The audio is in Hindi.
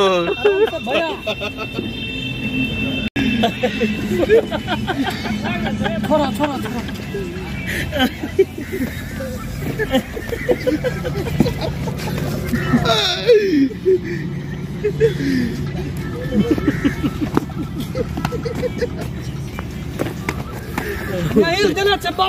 भैया छोड़ा छोड़ा छोड़ा Ha नहीं देने से बाबू